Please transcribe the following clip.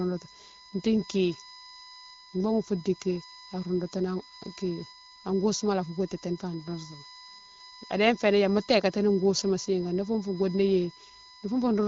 roundoutou ti ki, boughoune fou diki an roudoutounan a ki, an goustouma lé afou wititine fa roundoutouma. Adéne fénan yama tékatini goustouma sigane, ni foune foune fou boude na iyéye, ni foune fou